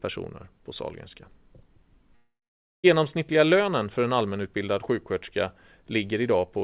personer på Sahlgrenska. genomsnittliga lönen för en allmänutbildad sjuksköterska ligger idag på